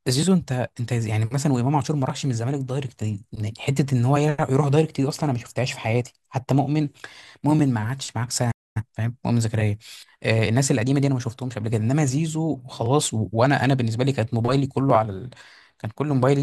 زيزو انت انت يعني مثلا وامام عاشور ما راحش من الزمالك دايركت دي. يعني حته ان هو يرا- يروح دايركت دي اصلا انا ما شفتهاش في حياتي حتى مؤمن مؤمن ما قعدش معاك سنه فاهم مؤمن زكريا آه الناس القديمه دي انا ما شفتهمش قبل كده انما زيزو خلاص و... وانا انا بالنسبه لي كانت موبايلي كله على ال... كان كل موبايلي